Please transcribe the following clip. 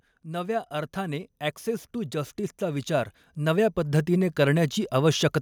नव्या अर्थाने access to जस्टीसचा विचार नव्या पद्धतीने करण्याची आवश्यकता